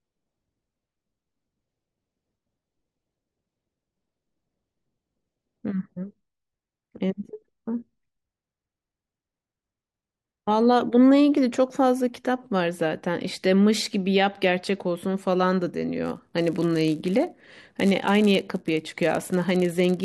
Hı hı. Enteresan. Valla bununla ilgili çok fazla kitap var zaten. İşte mış gibi yap gerçek olsun falan da deniyor. Hani bununla ilgili. Hani aynı kapıya çıkıyor aslında. Hani